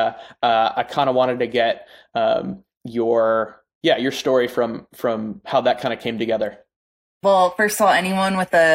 uh, I kind of wanted to get um, your yeah your story from from how that kind of came together. Well, first of all, anyone with a